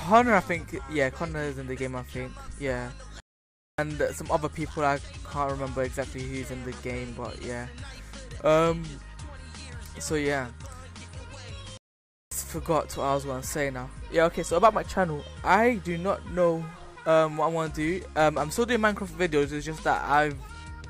Connor, I think. Yeah, is in the game, I think. Yeah. And some other people, I can't remember exactly who's in the game, but yeah. Um. So yeah. forgot what I was going to say now. Yeah, okay, so about my channel, I do not know um, what I want to do. Um, I'm still doing Minecraft videos, it's just that I've